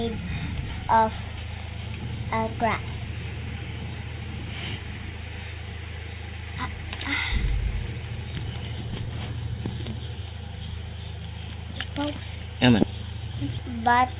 of a uh, grass. house. Amen. But